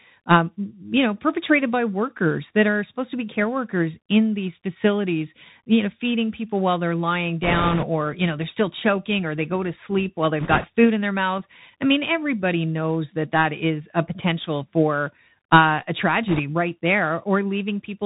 um, you know, perpetrated by workers that are supposed to be care workers in these facilities, you know, feeding people while they're lying down or, you know, they're still choking or they go to sleep while they've got food in their mouths. I mean, everybody knows that that is a potential for. Uh, a tragedy right there, or leaving people